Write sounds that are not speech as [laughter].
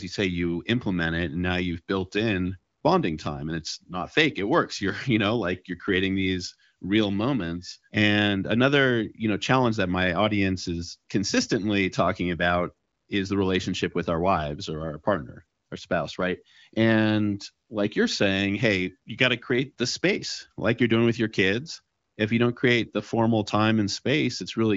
you say, you implement it, and now you've built in bonding time, and it's not fake. It works. [laughs] You're, you know, like you're creating these real moments. And another, you know, challenge that my audience is consistently talking about is the relationship with our wives or our partner, our spouse, right? And like you're saying, hey, you got to create the space, like you're doing with your kids if you don't create the formal time and space, it's really